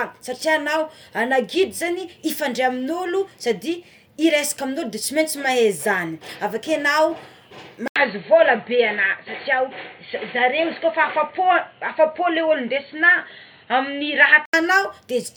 satria agnao ana gida zagny ifandray amign'olo sady iresaka amign'olo de tsy maintsy mahay izany avakeo enao mahazo vola be ana satria zareo izy kôfa afapo olo ndesinao amlin'ny raha atagnao de tsy